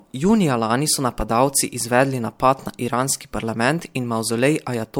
junija lani so napadalci izvedli napad na iranski parlament in mavzolej